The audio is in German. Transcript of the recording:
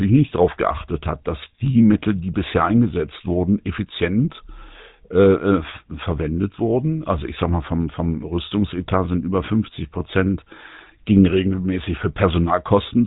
nicht darauf geachtet hat, dass die Mittel, die bisher eingesetzt wurden, effizient äh, äh verwendet wurden. Also ich sag mal, vom, vom Rüstungsetat sind über 50 Prozent gingen regelmäßig für Personalkosten